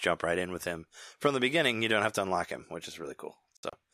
jump right in with him from the beginning. You don't have to unlock him, which is really cool. So